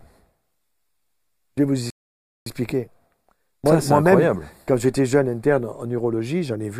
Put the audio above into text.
vais vous expliquer. Moi- même quand j'étais jeune interne en urologie, j'en ai